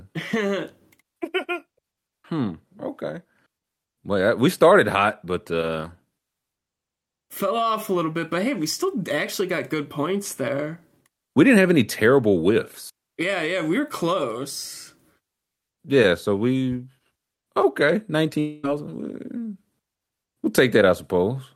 hmm. Okay. Well, we started hot, but uh fell off a little bit. But hey, we still actually got good points there. We didn't have any terrible whiffs. Yeah, yeah, we were close. Yeah, so we okay, nineteen thousand. We'll take that, I suppose.